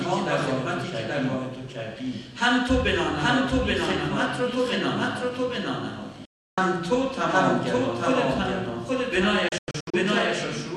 ما و خدمتی که در راه تو کردیم هم تو بنا نهادی این خدمت رو تو بنا نهادی هم تو تمام گردان خودت هم بنایش را شروع کردی